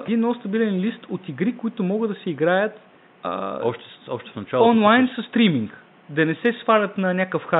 един много стабилен лист от игри, които могат да се играят а, още, още в началото, онлайн като... с стриминг. Да не се свалят на някакъв